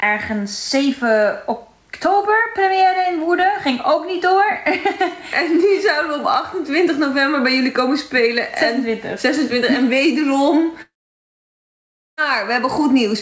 ergens 7 oktober première in Woerden, ging ook niet door. en nu zouden we op 28 november bij jullie komen spelen. 26. En 26. En wederom Maar we hebben goed nieuws.